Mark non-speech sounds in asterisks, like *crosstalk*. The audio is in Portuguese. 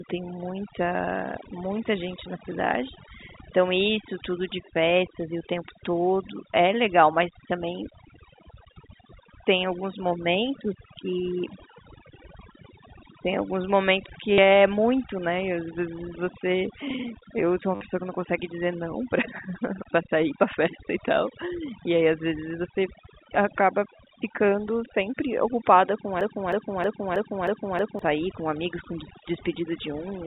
tem muita muita gente na cidade. Então isso tudo de festas e o tempo todo é legal, mas também tem alguns momentos que tem alguns momentos que é muito, né? E às vezes você, eu sou uma pessoa que não consegue dizer não para sair para *laughs* festa e tal. E aí, às vezes, você acaba ficando sempre ocupada com sair, com amigos, com des- despedida de um,